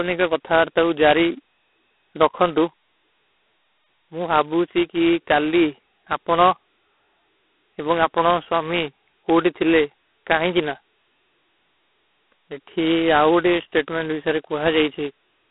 କା କଥାରତା ଉଜାରୀ ରୋଖନ ଦୂ, ମୁଂ ଆପଵୂଚୀ କୀ କାଲୀ ଆପନୋ ଏବଂଗ ଆପନୋ ସ୍ଵାମୀ ହୋଡୀ ଥିଲେ କାହିଂଗୀ ନା। ଯେ ଥୀ ଆଓଡେ ସ୍ଟେଟ୍ମେଂଟ ଵୀସରେ କୁହା ଜାଈଚୀ